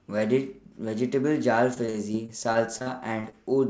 Vegetable Jalfrezi Salsa and